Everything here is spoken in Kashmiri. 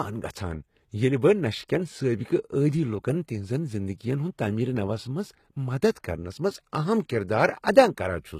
گژھان ییلِہ بہٕ نشہٕ کین سابقہٕ عٲدی لُکن تہنزن زندگین ہٕنز تعمیر نووَس منز مدد کرنس منز اہم کردار ادا کران چھس۔